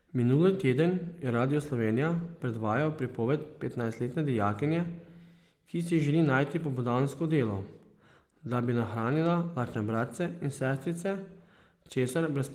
Minuli teden je Radio Slovenija predvajal pripoved petnajstletne dijakinje, ki si želi najti popoldansko delo, da bi nahranila lačne bratce in sestrice, česar